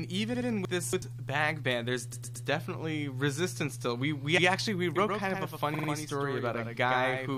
even with this bag ban, there's definitely resistance still. We we actually we wrote kind of a funny story about a guy who